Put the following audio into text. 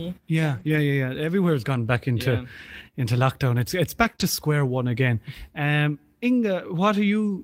Yeah, yeah, yeah, yeah. Everywhere's gone back into yeah. into lockdown. It's it's back to square one again. Um, Inga, what are you